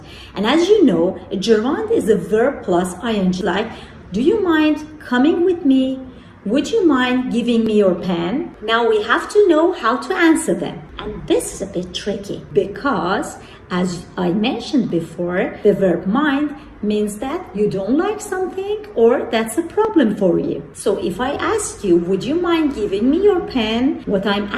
And as you know, a gerund is a verb plus ing like, do you mind coming with me? Would you mind giving me your pen? Now we have to know how to answer them. And this is a bit tricky because as I mentioned before, the verb mind means that you don't like something or that's a problem for you. So if I ask you, would you mind giving me your pen? What I'm